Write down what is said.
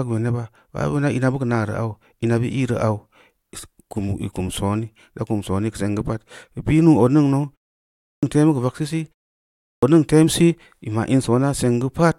veneba, baa ina bugeu maa veu au, ina bu ī’ reu au, i kum sooni, da kun sooni sengeu pad i bi’ mu odning teusi, i ma in soona seug geu pad